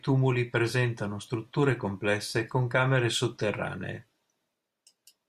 tumuli presentano strutture complesse con camere sotterranee.